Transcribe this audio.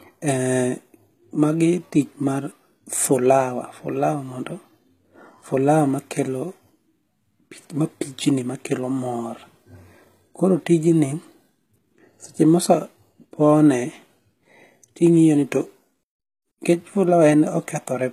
e magi tich mar fulawa, fulawa mondo fulawa makelo mapichni makelo mor, kor tijni seche moseponi tingi'e to, nikech fulawa en okethore